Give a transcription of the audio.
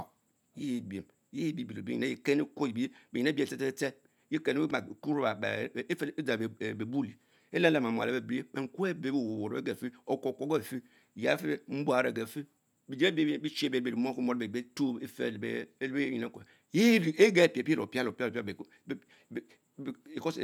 laba yeh ebio ebül nyin the kenikewo berginebich the the the etele edzang bebuley, elamlam beh maal lebebe bankuse ebe wurowaro ben gen fen, okwokw ogefeh ya gefeh, mbari agafeh bejie ebie betchie bie rie muorki muorh ebeh beh tuo beh fell lee nkwe, ege pie pie le pia le pia because